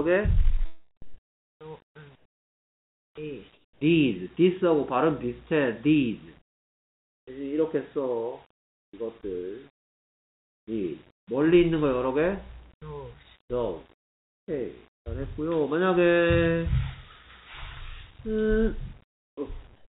개. 또 네. t h e s these. t h i s 하고 발음 비슷해. these. 대신 이렇게 써. 이것들. these. 멀리 있는 거 여러 개. those. those. 오케이. 잘했고요. 만약에 음, 어,